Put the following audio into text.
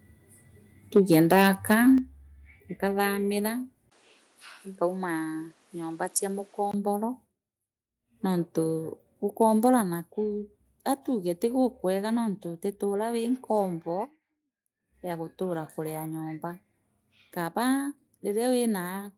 tugee ndaakaa nkathamina nkauma nyomba